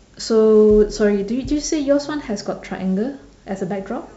so sorry do you just say yours one has got triangle as a backdrop